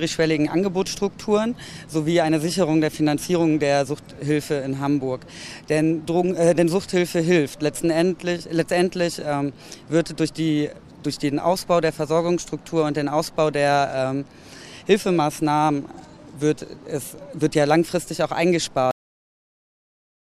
niedrigschwelligen Angebotsstrukturen sowie eine Sicherung der Finanzierung der Suchthilfe in Hamburg. Denn, Drogen, äh, denn Suchthilfe hilft. Letztendlich, letztendlich ähm, wird durch, die, durch, den Ausbau der Versorgungsstruktur und den Ausbau der ähm, Hilfemaßnahmen wird, es wird ja langfristig auch eingespart